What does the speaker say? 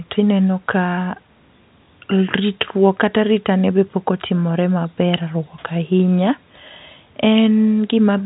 tineno ka ritruok kata aritane be pokotimore maber ruok ainya. En